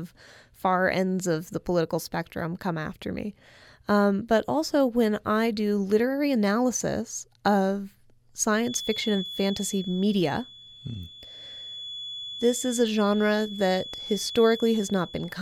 far ends of the political spectrum come after me. Um, but also, when I do literary analysis of science fiction and fantasy media, mm. this is a genre that historically has not been